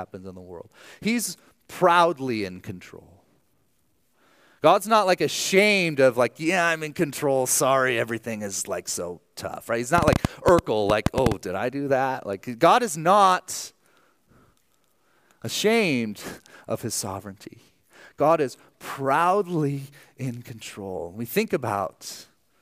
happens in the world. He's proudly in control. God's not like ashamed of like, yeah, I'm in control. Sorry, everything is like so tough, right? He's not like Urkel, like, oh, did I do that? Like, God is not ashamed of his sovereignty. God is proudly in control. We think about